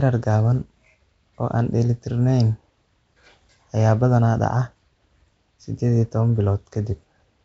Dherer gaaban oo aan dheellitirnayn ayaa badanaa dhaca 18 bilood ka dib.